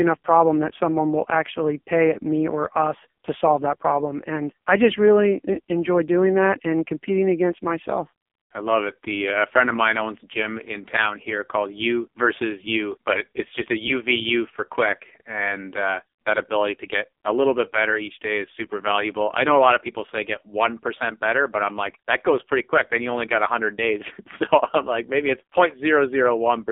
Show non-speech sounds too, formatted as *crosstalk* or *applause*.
enough problem that someone will actually pay me or us to solve that problem. And I just really enjoy doing that and competing against myself. I love it. The uh, a friend of mine owns a gym in town here called U versus U, but it's just a UVU for quick, and uh, that ability to get a little bit better each day is super valuable. I know a lot of people say get one percent better, but I'm like that goes pretty quick. Then you only got hundred days, *laughs* so I'm like maybe it's 0.001